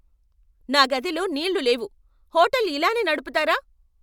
నా గదిలో నీళ్లు లేవు! హోటల్ ఇలానే నడుపుతారా?